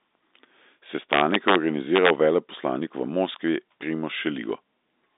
Sestanek je organiziral veleposlanik v Moskvi Primož Šeligo.